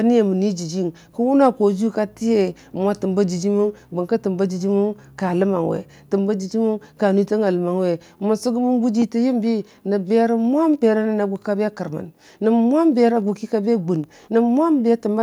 nəye mən nii jijiyəng kən wʊna fajiyʊ kə təye mʊwə təmba dəjiməng bər ki təmba dəjiməm ka ləmang we təmba dəyiməm ka nui tang a ləmangwe, mən sʊgʊmən gʊji tə yiimbi, nəm beri mʊam, berə nəni a gʊki ka be kərmən, nəm mʊam berə gʊki ka be gʊʊn, nəb muəma ba təmba